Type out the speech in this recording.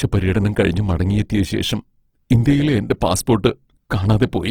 പര്യടനം കഴിഞ്ഞ് മടങ്ങിയെത്തിയ ശേഷം ഇന്ത്യയിലെ എന്റെ പാസ്പോട്ട് കാണാതെപോയി.